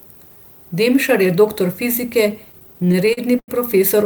Demšar je doktor fizike in redni profesor